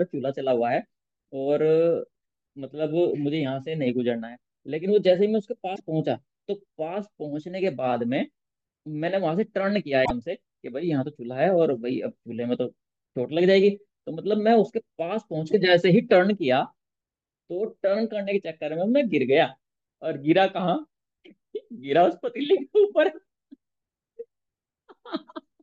चूल्हा चला हुआ है और मतलब मुझे यहाँ से नहीं गुजरना है लेकिन वो जैसे ही मैं उसके पास पहुंचा तो पास पहुंचने के बाद में मैंने वहां से टर्न किया एकदम से कि भाई यहाँ तो चूल्हा है और भाई अब चूल्हे में तो चोट लग जाएगी तो मतलब मैं उसके पास पहुंच के जैसे ही टर्न किया तो टर्न करने के चक्कर में मैं गिर गया और गिरा कहाँ गिरा उस पतीले के ऊपर